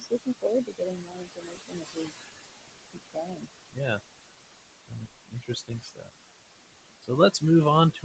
just looking forward to getting more information as we keep going. Yeah. So interesting stuff. So let's move on to